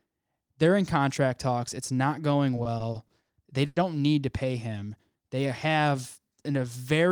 they're in contract talks. It's not going well. They don't need to pay him. They have in a very